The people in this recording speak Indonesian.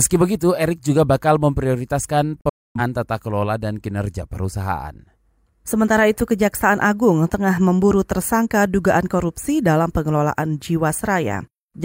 Meski begitu, Erick juga bakal memprioritaskan pembenahan tata kelola dan kinerja perusahaan. Sementara itu, Kejaksaan Agung tengah memburu tersangka dugaan korupsi dalam pengelolaan Jiwasraya.